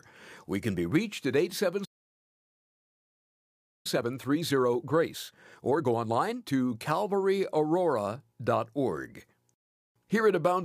We can be reached at 877 30 GRACE or go online to calvaryaurora.org. Here at Abounding